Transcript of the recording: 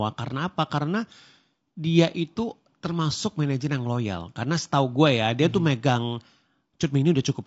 Karena apa? Karena dia itu termasuk manajer yang loyal. Karena setahu gue ya, dia hmm. tuh megang Cut ini udah cukup